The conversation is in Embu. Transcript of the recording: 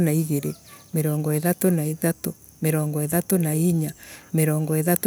na igiire. mirongo ithatu na ithatu. mirongo ithatu na inya. mirongo ithatu